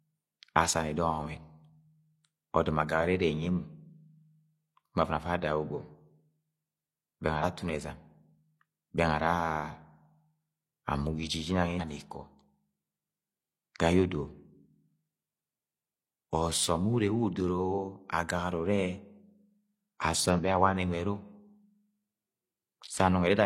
asani dong ẹ nwẹt ọdọm agagara ere ẹnyi emo, emo afuni afa ada ugom bẹng atun ẹzam bẹng ara amuga iji je inang yẹ ana ikọ gayẹ odo ọsọm bẹ awani nwẹt-o, sang nọngo ẹdada